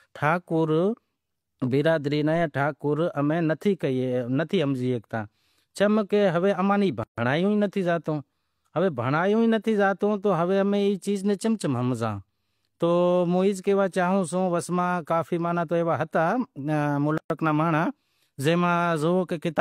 کرشنا ری مورتی سے ای وگیرا امیں انام میں آلا سیئاں ایوا نمونے تے بھیٹا زیکو بھی سے کریو زائسے پسے جیوو حال سے سیوا سیکری کری پسے ایئاں ناں پسے کرکیٹ بیگاں میں